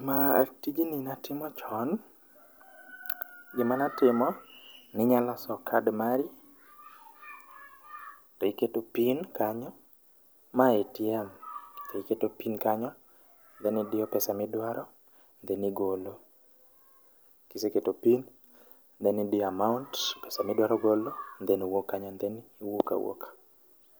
gima, tijni natimo chon. Gima natimo, ninya loso kad mari, iketo pin kanyo, mae ATM, iketo pin kanyo then idiyo pesa midwaro then igolo. Kiseketo pin then idiyo amount, pesa midwaro golo then wuok kanyo then iwuok awuoka